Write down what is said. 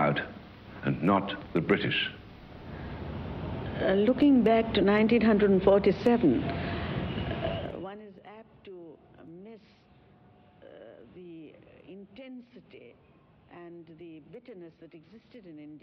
out, and not the British. Uh, looking back to 1947, uh, one is apt to miss uh, the intensity and the bitterness that existed in India